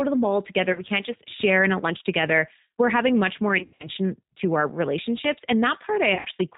to the mall together. can't just share in a lunch together. We're having much more intention to our relationships and that part I actually